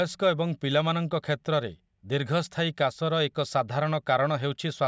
ବୟସ୍କ ଏବଂ ପିଲାମାନଙ୍କ କ୍ଷେତ୍ରରେ ଦୀର୍ଘସ୍ଥାୟୀ କାଶର ଏକ ସାଧାରଣ କାରଣ ହେଉଛି